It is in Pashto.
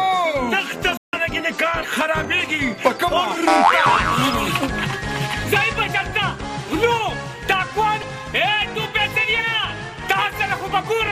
تخته ځوانه کې د کار خرابېږي په کومه ځای بدلته نو تاکوانو ای تو بهتریا تا سره خو په کورم